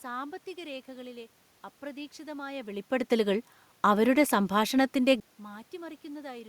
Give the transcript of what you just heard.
സാമ്പത്തിക രേഖകളിലെ അപ്രതീക്ഷിതമായ വെളിപ്പെടുത്തലുകൾ അവരുടെ സംഭാഷണത്തിന്‍റെ മാറ്റിമറിക്കുന്നതായിരുന്നു.